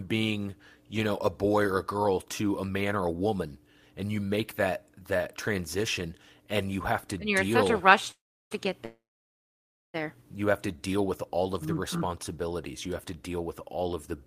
being, you know, a boy or a girl to a man or a woman, and you make that that transition, and you have to. And you're deal, in such a rush to get there. You have to deal with all of the mm-hmm. responsibilities. You have to deal with all of the